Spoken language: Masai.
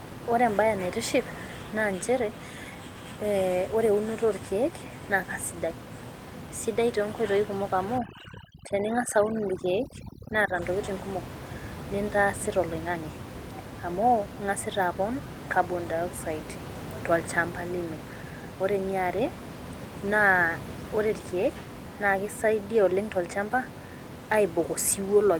Ore embai naitiship naa nchere, ore eunore orkeek naa kisidai .Kisidai toonkoitoi kumok amu, teningas aun irkeek, neeta ntokiting kumok nintaasita oloingange amu ingasita apon carbon dioxide tolchampa lino. Ore eniare naa ore irkeek naa kisaidia tolchampa ainok osiwuo